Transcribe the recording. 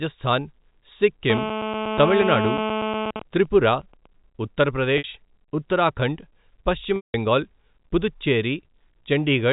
Rajasthan, Sikkim, Tamil Nadu, Tripura, Uttar Pradesh, Uttarakhand, Paschim Bengal, Puducherry, Chandigarh,